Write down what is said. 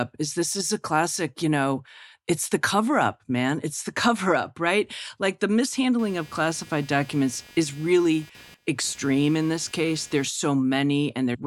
up, is this is a classic, you know, it's the cover up, man. It's the cover up, right? Like the mishandling of classified documents is really extreme in this case. There's so many, and there were